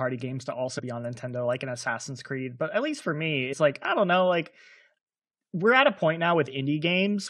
party games to also be on Nintendo, like an Assassin's Creed." But at least for me, it's like I don't know, like we're at a point now with indie games